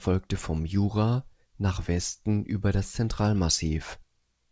erfolgte vom Jura nach Westen über das Zentralmassiv.